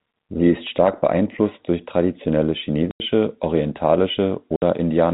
Sie ist stark beeinflusst durch traditionelle chinesische, orientalische oder indianische